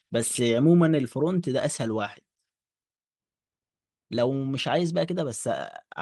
بس عموما الفرونت ده اسهل واحد لو مش عايز بقى كده بس